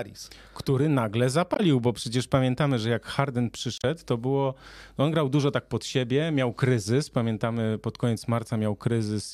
Harris. Który nagle zapalił, bo przecież pamiętamy, że jak Harden przyszedł, to było. No on grał dużo tak pod siebie, miał kryzys. Pamiętamy, pod koniec marca miał kryzys.